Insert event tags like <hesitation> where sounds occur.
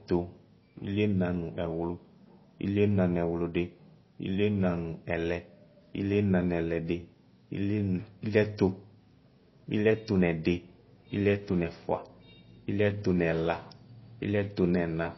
iliena nɛwlʋ iliena nɛwlʋdi iliena nɛlɛ iliena nɛlɛdi <hesitation> iliɛtʋ iliɛtʋ nɛdi iliɛtʋ nʋ ɛƒʋa iliɛtʋ nɛla iliɛtʋ nɛna